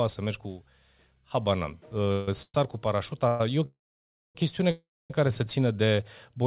să mergi cu uh, habar n-am, uh, sar cu parașuta, e o chestiune care se ține de